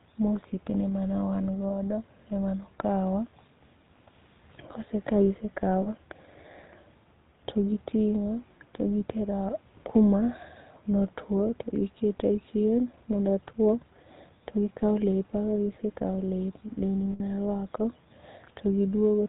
ma osiepe mane wan godo emane okawa, kosekawa to gitinga to gitera kuma ne otuo to giketa e chieng mondo atuo, to gikaw lepa kagisekaw lewni mane arwako to